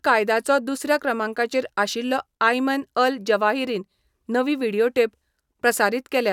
कायदाचो दुसर्या क्रमांकाचेर आशिल्लो आयमन अल जवाहिरीन नवी व्हिडियोटेप प्रसारीत केल्या.